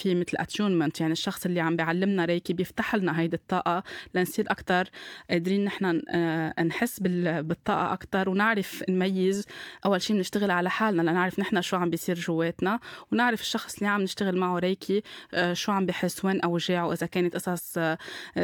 في مثل اتيونمنت يعني الشخص اللي عم بيعلمنا ريكي بيفتح لنا هيدي الطاقه لنصير اكثر قادرين نحن آه، نحس بالطاقه اكثر ونعرف نميز اول شيء بنشتغل على حالنا لنعرف نحن شو عم بيصير جواتنا ونعرف الشخص اللي عم نشتغل معه ريكي آه، شو عم بحس وين اوجاعه اذا كانت قصص آه،